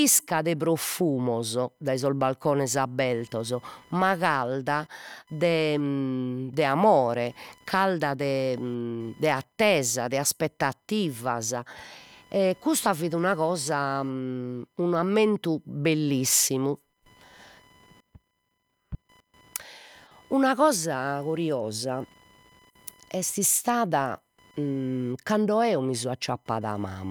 frisca de profumos dai sos balcones abbertos, ma calda de de amore, calda de de attesa, de aspettativas e custa fit una cosa un'ammentu bellissimu, una cosa coriosa est istada cando eo mi so acciappada mama,